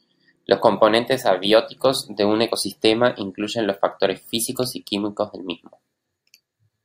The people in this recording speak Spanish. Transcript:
Los componentes abióticos de un ecosistema incluyen los factores físicos y químicos del mismo.